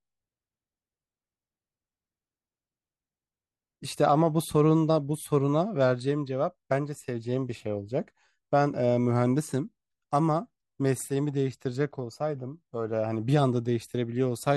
İşte ama bu sorunda bu soruna vereceğim cevap bence seveceğim bir şey olacak. Ben e, mühendisim ama mesleğimi değiştirecek olsaydım böyle hani bir anda değiştirebiliyor olsaydım